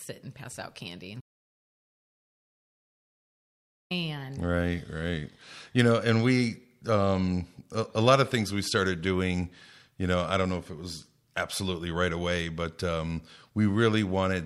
sit and pass out candy, and can. Right, right. You know, and we um, a, a lot of things we started doing. You know, I don't know if it was absolutely right away, but um, we really wanted